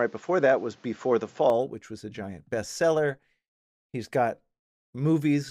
right before that was Before the Fall, which was a giant bestseller. He's got movies,